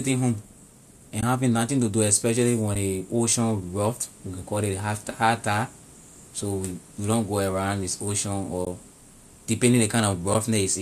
sitting home and having nothing to do especially when the ocean rough we can call it high tide so we don't go around the ocean or depending ley kind of roughness is